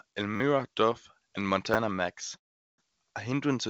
Elmyra Duff and Montana Max are hindrances,